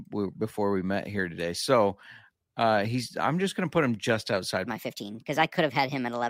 we, before we met here today. So uh, he's I'm just going to put him just outside my 15 because I could have had him at 11